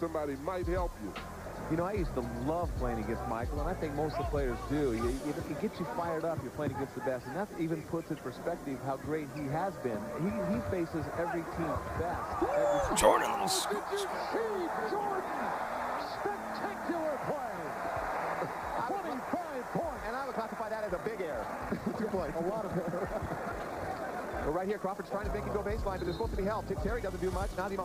somebody might help you. You know, I used to love playing against Michael, and I think most of the players do. it gets you fired up, you're playing against the best, and that even puts in perspective how great he has been. He, he faces every team's best. Every Jordan, little scoop. Did you see Jordan? Spectacular play. 25 points. And I would classify that as a big air. Two points. A lot of air. Well, right here, Crawford's trying to make him go baseline, but they're supposed to be helped. Terry doesn't do much. Nazr